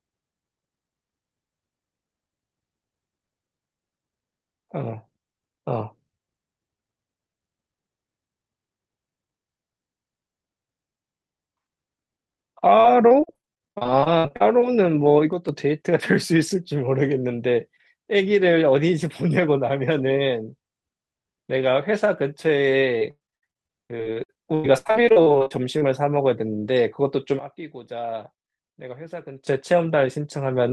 어, 어. 따로? 아, 따로는 뭐 이것도 데이트가 될 수 있을지 모르겠는데, 아기를 어린이집 보내고 나면은 내가 회사 근처에 그 우리가 사비로 점심을 사 먹어야 되는데 그것도 좀 아끼고자 내가 회사 근처에 체험단을 신청하면은